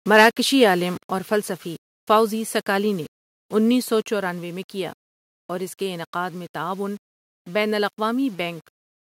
مراکشی عالم اور فلسفی فاؤضی سکالی نے انیس سو چورانوے میں کیا اور اس کے انعقاد میں تعاون بین الاقوامی بنک